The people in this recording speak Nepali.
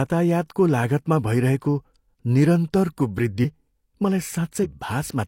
यातायातको लागतमा भइरहेको निरन्तरको वृद्धिले मलाई साँच्चै भासमा